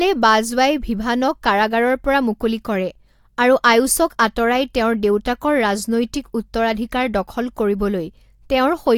বাজৱাই ভিভানক কাৰাগাৰৰ পৰা মুকলি কৰে আৰু আয়ুষক আঁতৰাই তেওঁৰ দেউতাকৰ ৰাজনৈতিক উত্তৰাধিকাৰ দখল কৰিবলৈ তেওঁৰ